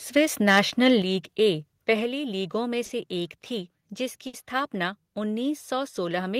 Swiss national league A पहली लीगों में से एक थी, जिसकी स्थापना उन्नीस सौ सोलह में